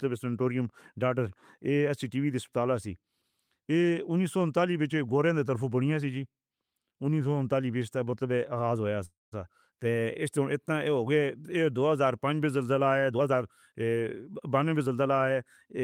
مطلب سینٹریئم daughter, S C T V دی ہسپتال سی، دوہزار پنج ڈیجل دوہزار۔